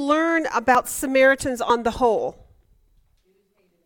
learn about Samaritans on the whole?